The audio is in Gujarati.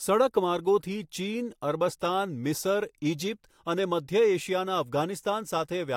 સડકમાર્ગોથી ચીન, અરબસ્તાન, મિસર, ઈજીપ્ત અને મધ્ય એશિયાના અફઘાનિસ્તાન સાથે